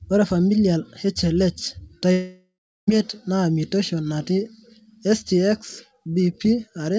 ore familial HLH,type 5 naa mutation natii STXBP2